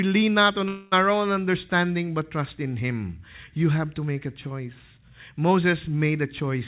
lean not on our own understanding but trust in Him? You have to make a choice. Moses made a